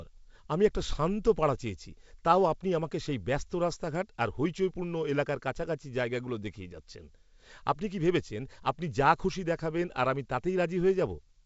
আমি একটা শান্ত পাড়া চেয়েছি, তাও আপনি আমাকে সেই ব্যস্ত রাস্তাঘাট আর হইচইপূর্ণ এলাকার কাছাকাছি জায়গাগুলো দেখিয়ে যাচ্ছেন। আপনি কি ভেবেছেন আপনি যা খুশি দেখাবেন আর আমি তাতেই রাজি হয়ে যাব?